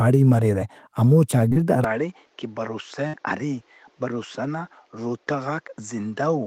ساڑی مریرہ، ہموچاگڑد ہراڑے کہ بھروسہ ارے۔ بھروسہ نا روتغاک زندہ او۔